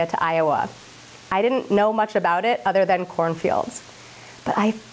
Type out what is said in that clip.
to Iowa. I didn't know much about it other than cornfields. But I